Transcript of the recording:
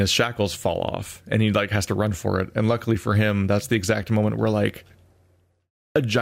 his shackles fall off, and he like has to run for it. And luckily for him, that's the exact moment where like a giant